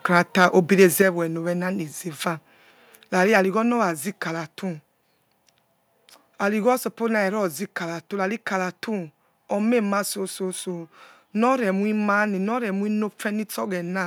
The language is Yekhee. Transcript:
yimokavets obicesevenowenanizeda ari aroghonorazikanaty drigho a sapore karerozikaraty omemasososo nor ne moimani noremuinofenistur oghe na